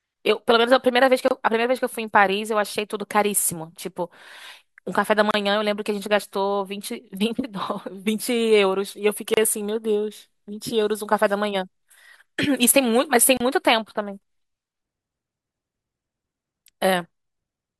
Eu, pelo menos a primeira vez que eu, a primeira vez que eu fui em Paris, eu achei tudo caríssimo. Tipo, um café da manhã, eu lembro que a gente gastou vinte, 20, dólares, 20 euros. E eu fiquei assim, meu Deus, 20 euros um café da manhã. Isso tem muito, mas tem muito tempo também. É.